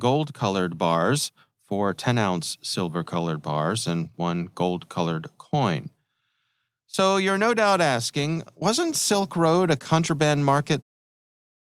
gold colored bars, four 10 ounce silver colored bars, and one gold colored coin. So you're no doubt asking, wasn't Silk Road a contraband market law enforcement